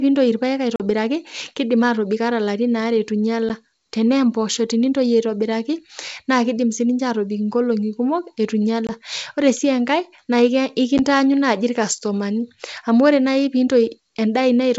piintoi aitobiraki naa kebik mpaka ilarin aare itu inyala tenaa mboosho piintoi aitobiraki naa kibik nkoriong'i kumok itu inyala, ore sii enkae ekintaanyu naaji irkastumani, amu ore naaji tenintoi irpaek